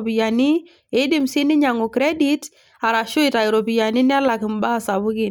iropiyiani iidim sii niny'angu credit arashu itayu iropiyiani nelak imbaa sapukin.